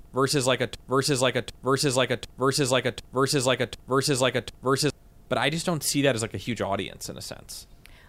versus like Atari but I just don't see that as like a huge audience in a sense.